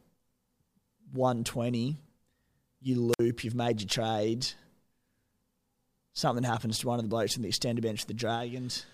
120, you loop, you've made your trade. Something happens to one of the blokes in the extender bench for the Dragons.